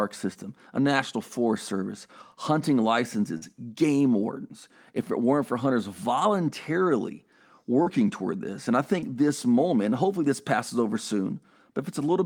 system, a national forest service, hunting licenses, game wardens, if it weren't for hunters voluntarily working toward this. And I think this moment, hopefully this passes over soon, but if it's a little